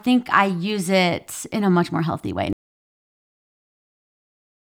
think I use it in a much more healthy way